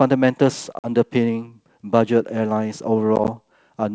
fundamentals underpinning budget airlines overall are